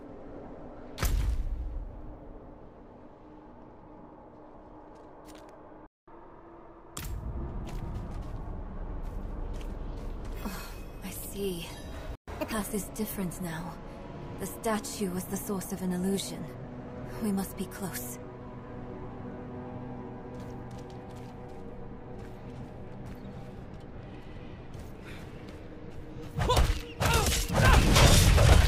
see. The path is different now. The statue was the source of an illusion. We must be close.